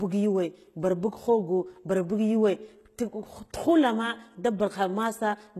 buk yuwe burbuk khogo barbuk yuwe tu tughu loma da barkha masa